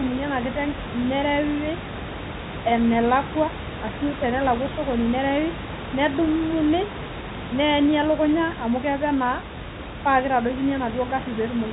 ena kiteng nerewi enelakua ashu tenelakua osokoni nerewi nedumuni neyeni elukunya amu kepe naa paa kitadoikini enaduo garrii petumoki